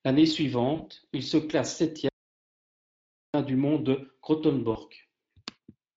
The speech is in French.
L'année suivante, il se classe septième du monde de Göteborg.